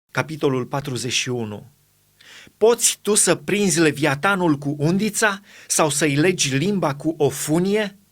capitolul 41. Poți tu să prinzi leviatanul cu undița sau să-i legi limba cu o funie?